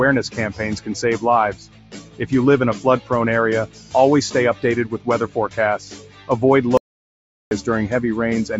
awareness campaigns can save lives. If you live in a flood-prone area, always stay updated with weather forecasts. Avoid areas during heavy rains and